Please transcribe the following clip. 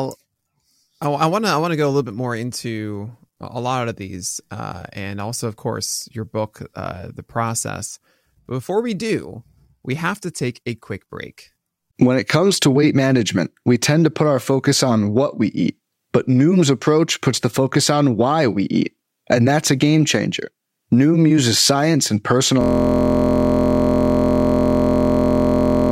well, I want to I want to go a little bit more into a lot of these, uh, and also, of course, your book, uh, The Process. But before we do, we have to take a quick break. When it comes to weight management, we tend to put our focus on what we eat, but Noom's approach puts the focus on why we eat. And that's a game changer. Noom uses science and personalization